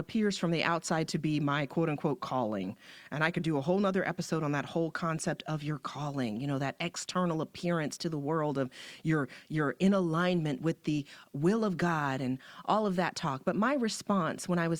appears from the outside to be my quote unquote calling, and I could do a whole nother episode on that whole concept of your calling, you know, that external appearance to the world of your you're in alignment with the will of God and all of that talk. But my response when I was